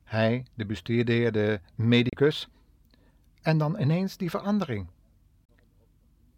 Hij, de bestuurder, de medicus. En dan ineens die verandering.